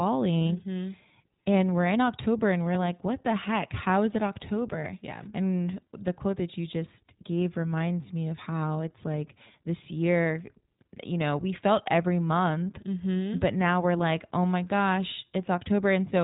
falling, mm-hmm and we're in October and we're like, what the heck? How is it October? Yeah. And the quote that you just gave reminds me of how it's like this year, you know, we felt every month, mm-hmm. but now we're like, oh my gosh, it's October. And so